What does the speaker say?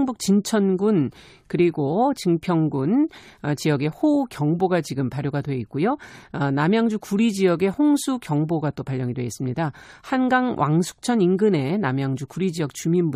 충북 진천군 그리고 증평군 어, 지역에 호우 경보가 지금 발효가 돼 있고요. 어, 남양주 구리 지역에 홍수 경보가 또 발령이 되어 있습니다. 한강 왕숙천 인근의 남양주 구리 지역 주민분들